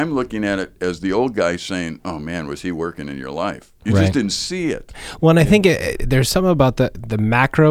I'm looking at it as the old guy saying, "Oh man, was he working in your life? You right. just didn't see it." Well, and I think it, there's something about the the macro